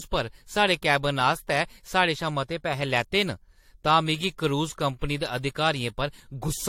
पर साढ़े केबिन आस्तै साढ़े शा मते पैहे लैते न तां मिगी क्रूज़ कंपनी दे अधिकारियें पर गुस्सा